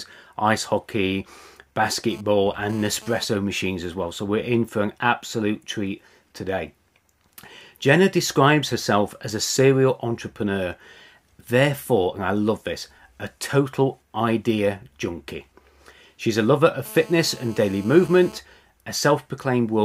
ice hockey, basketball, and Nespresso machines as well. So, we're in for an absolute treat today. Jenna describes herself as a serial entrepreneur, therefore, and I love this, a total idea junkie. She's a lover of fitness and daily movement, a self proclaimed world